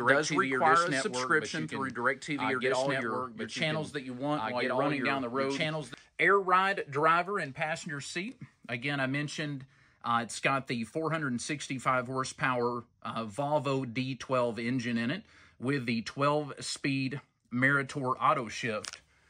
does require a subscription through DirecTV or Dish Network, but you can uh, get all your, your channels that you want while you're running down the road. Air Ride driver and passenger seat. Again, I mentioned uh, it's got the 465 horsepower uh, Volvo D12 engine in it with the 12-speed Meritor auto shift